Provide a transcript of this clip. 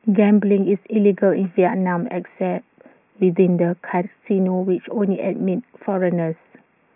gambling is illegal in Vietnam except within the casinos which only admit foreigners